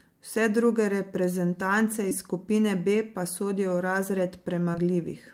Vse druge reprezentance iz skupine B pa sodijo v razred premagljivih.